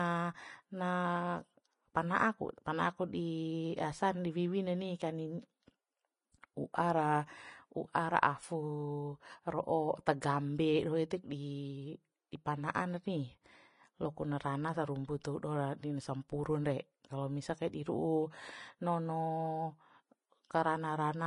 na na pana'a ku pana'a ku di asan di wiwin reni kanin u'a ra u'a ra afu ro'o tagambe roho edek di di pana'a na ni lokona rana sarumbu dou doho ra din sampurun re kalo misa kain di ru'u nono karana rana